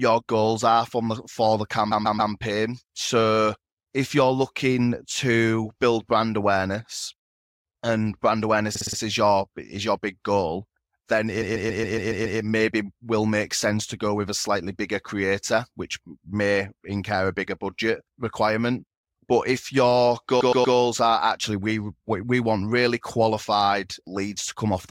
your goals are from the, for the campaign. So if you're looking to build brand awareness and brand awareness is your is your big goal, then it maybe will make sense to go with a slightly bigger creator, which may incur a bigger budget requirement. But if your goals are actually we we want really qualified leads to come off the